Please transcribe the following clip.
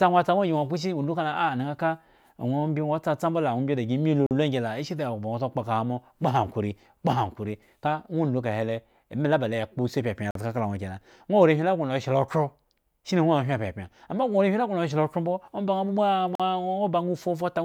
ŋwo kpo kahe angyi, kpo kahe angyi ko atsa ŋwo kpo kahe angyi, kpo kahe angyi ko atsa ŋwo atsa mbo angyi, ŋwo kpo shi? O lu ka ŋha anaŋha aŋwo imbi ŋwo tsatsa mbo la, ŋwo imbi dagi ŋyuŋ lulu angyi la ishi sa ewo ba ŋwo kpo kahe amo, kpo hakuri kpo hankuri, ka ŋwo ulu kahe le, ema la ba lo kpo si pyapyan zga ka ŋwo kena, ŋwo wo arehwin la ba ŋwo la o shla okhro shine ŋwo ya kyen pyapyan ambo ŋwo wo arehwin la ba ŋwo la oshla okhro mbo ŋwo ba ŋwo ba fuvhrota,